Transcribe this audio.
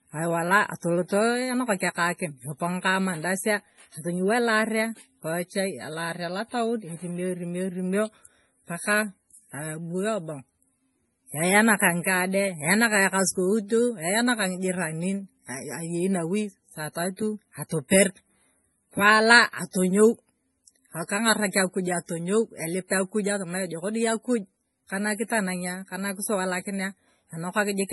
Ewala atoloto enokak akim epo ng'akaa mandazia atony'oo elaria. epo achai elaaria lotaon. erinio paka abu ebong eyana ka ng'ikade. eyane ka ekasukoute. eyana ka ng'ijiranin. ayei nawui saa tatu atoper kiwala atony'ou. keng'arak akuj atony'ou elip akoj atama ejeko noi akuj kana kitanang'ia kana kisuwalakinia enokak jik